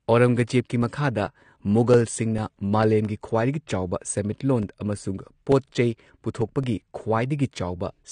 ꯑꯧꯔꯪꯒꯖꯦꯕꯀꯤ ꯃꯈꯥꯗ, ꯃꯨꯘꯜꯁꯤꯡꯅ ꯃꯥꯂꯦꯝꯒꯤ ꯈ꯭ꯋꯥꯏꯗꯒꯤ ꯆꯥꯎꯕ ꯁꯦꯟꯃꯤꯠꯂꯣꯟ ꯑꯃꯁꯨꯡ ꯄꯣꯠ ꯆꯩ ꯄꯨꯊꯣꯛꯄꯒꯤ ꯈ꯭ꯋꯥꯏꯗꯒꯤ ꯆꯥꯎꯕ